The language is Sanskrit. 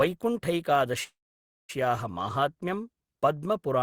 वैकुण्ठैकादश्याः माहात्म्यं पद्मपुराणे